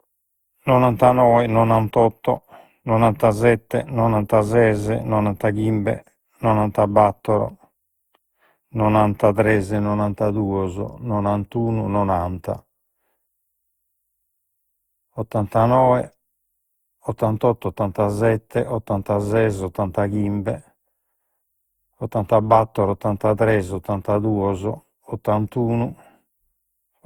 nonantanoe nonantotto nonantasette nonantases nonantachimbe nonantabattor nonantatres nonantaduos nonantunu nonanta ottantanoe ottantotto ottantasette ottantases ottantachimbe ottantabattor ottantatres ottantaduos ottantunu